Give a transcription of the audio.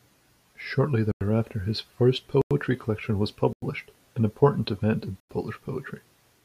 Shortly thereafter, his first poetry collection was published, an important event in Polish poetry.